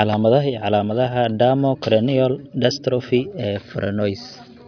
calaamadaha iyo calaamadaha Dermochondrocorneal dystrophy ee Franois?